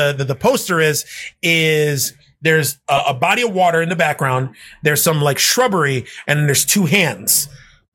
the the, the poster is is there's a, a, body of water in the background. There's some like shrubbery, and there's two hands